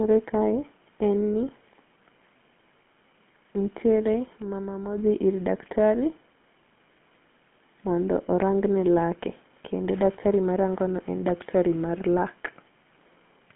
kae en ni nitiere mama modhi ir daktar mondo orangne lake kendo daktari marangone en daktar mar lak.